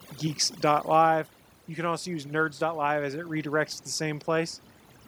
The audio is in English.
You can also use nerds.live as it redirects to the same place.